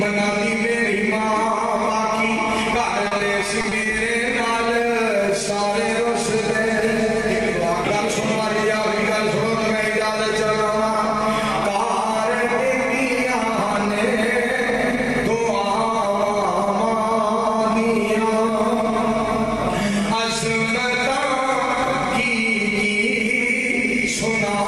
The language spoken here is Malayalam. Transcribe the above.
Gracias.